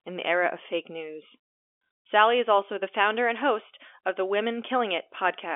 in the era of fake news. Sally is also the founder and host of the Women Killing It podcast,